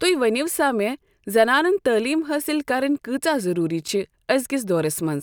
تُہۍ ؤنِو سا مےٚ زنانن تعلیٖم حٲصِل کَرٕنۍ کۭژاہ ضروٗری چھِ أزکِس دورَس منٛز؟